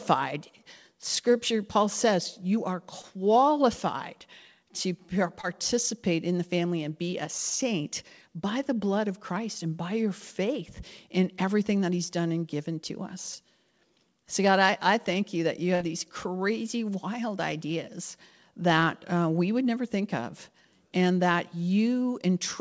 Scripture, Paul says, you are qualified to participate in the family and be a saint by the blood of Christ and by your faith in everything that He's done and given to us. So, God, I, I thank you that you have these crazy, wild ideas that uh, we would never think of, and that you